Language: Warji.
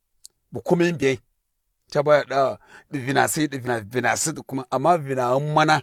bu kumi mbiyai caba ɗaa ɗi vinasi ɗivinaamma vinaghum mana